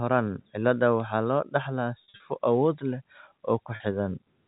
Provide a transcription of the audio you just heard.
Horan cilada waxa loo dhaxlaa sifo awood leh oo ku xidhan